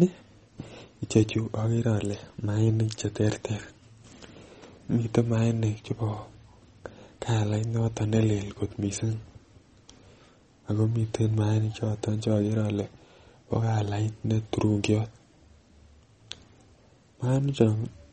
chechu okere ole mainik cheterter miten mainik chebo kalait noton nelel kot missing ako miten mainik choto cheokere ole bo kalait neturungiot mainik chon